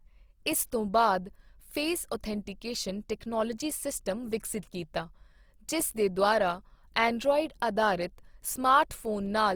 ਇਸ ਤੋਂ ਬਾਅਦ ਫੇਸ ਔਥੈਂਟੀਕੇਸ਼ਨ ਟੈਕਨੋਲੋਜੀ ਸਿਸਟਮ ਵਿਕਸਿਤ ਕੀਤਾ, ਜਿਸ ਦੇ ਦੁਆਰਾ ਐਂਡ੍ਰੋਇਡ ਅਧਾਰਿਤ ਸਮਾਰਟ ਫੋਨ ਨਾਲ